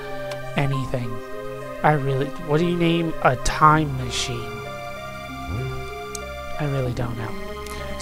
anything. I really... What do you name a time machine? I really don't know.